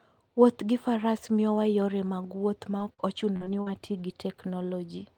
Wuodh faras miyowa yore mag wuoth maok ochuno ni wati gi teknoloji.